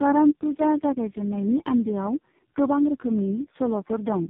करम पूजा जागायजेननायनि आन्दोआव गोबां रोखोमनि सल'फोर दं।